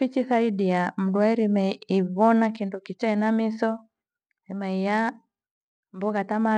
fichisadia mndu airime ivona kindo kichaa ena metho nimaiya, mbogha ta tamara,